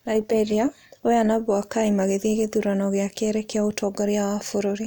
Liberia: Weah na Boakai magĩthiĩ gĩthurano gĩa kerĩ kĩa ũtongoria wa bũrũri